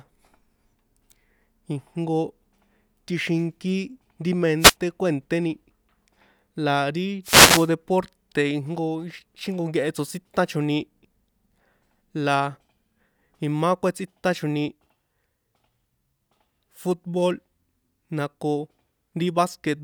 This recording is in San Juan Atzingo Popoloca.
ijnko tꞌixinkí ri mente kuènṭéni la ri jnko deporte ixi ijnko nkehe tsotsitachoni la imá kuétsichoni futbol na ko ri basket